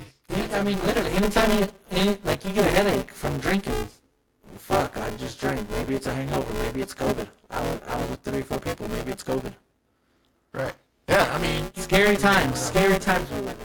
it I mean, literally, anytime you any like you get a headache from drinking fuck, I just drank. Maybe it's a hangover. Maybe it's COVID. I was I was with three or four people. Maybe it's COVID. Right. Yeah. I mean, you, scary you times. Scary times we live